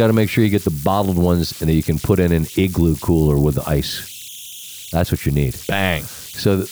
got to make sure you get the bottled ones and that you can put in an igloo cooler with the ice. That's what you need. Bang. So